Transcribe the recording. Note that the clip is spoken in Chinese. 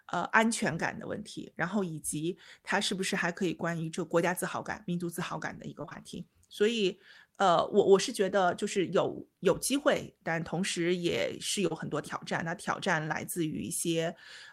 呃安全感的问题，然后以及它是不是还可以关于就国家自豪感、民族自豪感的一个话题。所以，呃，我我是觉得就是有有机会，但同时也是有很多挑战。那挑战来自于一些